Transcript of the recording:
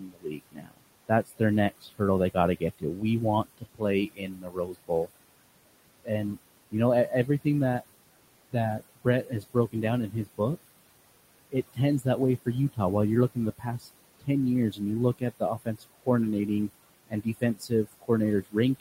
the league now. That's their next hurdle they got to get to. We want to play in the Rose Bowl. And you know everything that that Brett has broken down in his book, it tends that way for Utah. While you're looking the past 10 years and you look at the offensive coordinating and defensive coordinators rankings,